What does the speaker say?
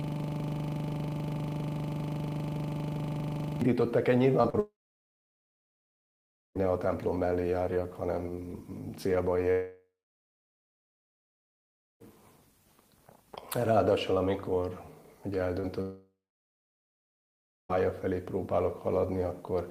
elindítottak, egy nyilván ne a templom mellé járjak, hanem célba érjek. Ráadásul, amikor ugye eldöntöttem, pálya felé próbálok haladni, akkor